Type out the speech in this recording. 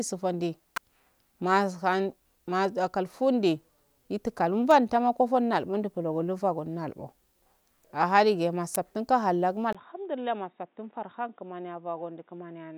itisufondi mazan mazanka funde ituka lunbandama kofonal nubplogo lufandi nolgalba aha dige masaftiqa hallagumo alhamdurillahi masafin farhan kumami bagon kumami